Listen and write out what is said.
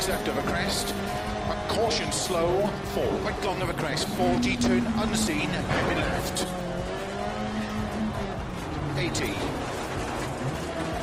left of a crest. A caution slow, four right long of a crest, 40, turn unseen, heavy left. 80.